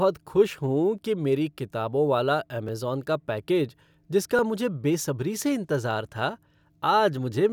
खुश हूँ कि मेरी किताबों वाला अमेज़न का पैकेज जिसका मुझे बेसब्री से इंतज़ार था, आज मुझे